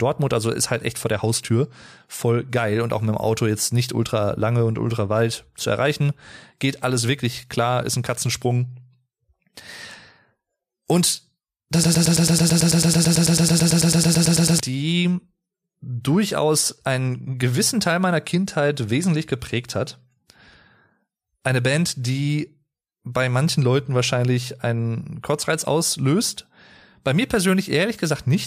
Dortmund. Also ist halt echt vor der Haustür. Voll geil und auch mit dem Auto jetzt nicht ultra lange und ultra weit zu erreichen. Geht alles wirklich klar, ist ein Katzensprung. Und da sind die durchaus einen gewissen Teil meiner Kindheit wesentlich geprägt hat. Eine Band, die bei manchen Leuten wahrscheinlich einen Kurzreiz auslöst. Bei mir persönlich ehrlich gesagt nicht.